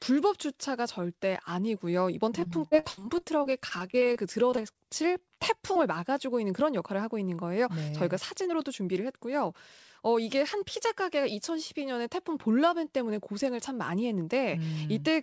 불법 주차가 절대 아니고요. 이번 태풍 음. 때 덤프 트럭의 가게에 그 들어닥칠 태풍을 막아주고 있는 그런 역할을 하고 있는 거예요. 네. 저희가 사진으로도 준비를 했고요. 어, 이게 한 피자 가게가 2012년에 태풍 볼라벤 때문에 고생을 참 많이 했는데 음. 이때